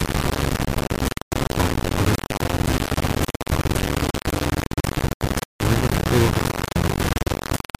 ああれかあれがここらかな